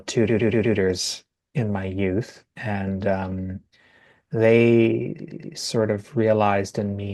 tutors in my youth and um they sort of realized in me